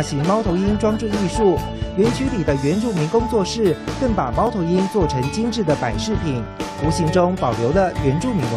型猫头鹰装置艺术，园区里的原住民工作室更把猫头鹰做成精致的摆饰品，无形中保留了原住民